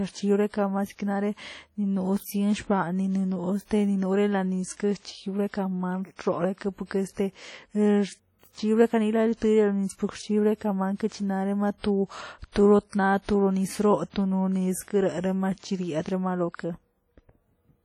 yore knamak siknare nos sieshbani none ostero lanilanis erchoyowe man rooleke bukeste er chibra kanira lienbni gokzposhiblə kamanke chinarema to rotna to lo nis goto lo nis guerebkene chirietramaloke.